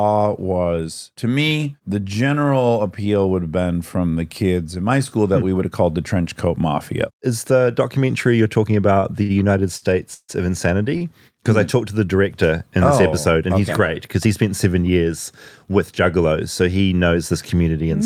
saw was to me, the general appeal would have been from the kids in my school that hmm. we would have called the trench coat mafia. Is the documentary you're talking about the United States of Insanity? Because mm. I hmm. talked to the director in this oh, episode, and okay. he's great because he spent seven years with juggalos, so he knows this community